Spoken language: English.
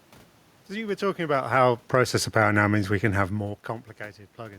So you were talking about how processor power now means we can have more complicated